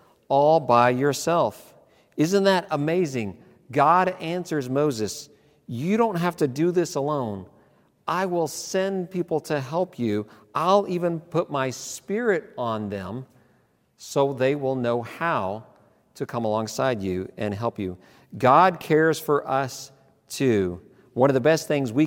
all by yourself. Isn't that amazing? God answers Moses, You don't have to do this alone. I will send people to help you. I'll even put my spirit on them so they will know how to come alongside you and help you. God cares for us too. One of the best things we